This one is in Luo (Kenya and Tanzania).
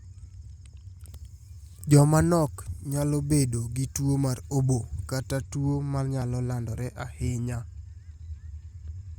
Joma nok nyalo bedo gi tuo mar obo kata tuo ma nyalo landore ahinya.